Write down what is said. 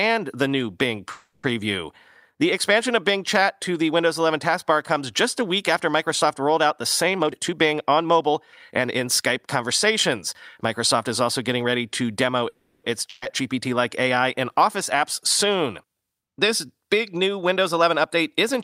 the new Bing preview. The expansion of Bing Chat to the Windows 11 taskbar comes just a week after Microsoft rolled out the same mode to Bing on mobile and in Skype conversations. Microsoft is also getting ready to demo its ChatGPT like AI in Office apps soon. This big new Windows 11 update isn't